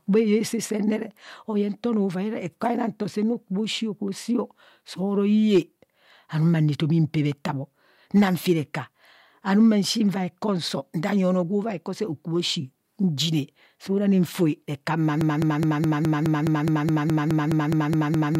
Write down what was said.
bha heyong asaa sen nerec. oyeng nta onoo avaa heko aenanto sen ne re okobho ovaa oshi ọ oshi, soo ro iye anum ma shi nva heko nsong nda nyeng onọọ gwo vaa heko see okubho oshii. Njine nfoe, so ra ni reka ma